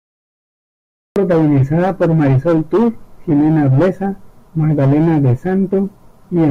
protagonizada por Marisol Tur, Gimena Blesa, Magdalena De Santo y